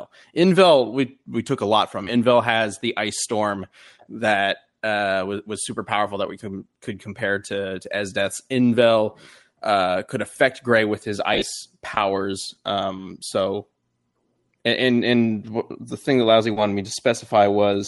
Invel, we we took a lot from. Invel has the ice storm that uh, was, was super powerful that we com- could compare to, to Esdeath's. Invel uh, could affect Gray with his ice powers. Um, so and and the thing that Lousy wanted me to specify was